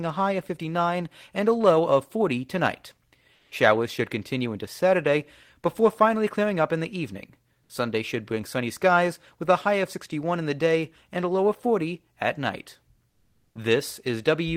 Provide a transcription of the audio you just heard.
a high of 59 and a low of 40 tonight. Showers should continue into Saturday before finally clearing up in the evening. Sunday should bring sunny skies with a high of 61 in the day and a low of 40 at night. This is